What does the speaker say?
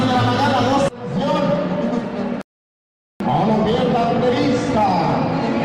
de la manada, dos bien, vista